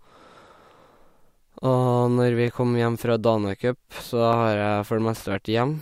Og når vi kom hjem fra Dana Cup, så har jeg for det meste vært hjemme.